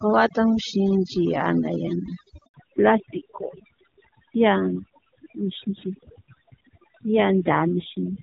escoba taunxi nchiana yana plastico ya nixin nchi ya ntha nixin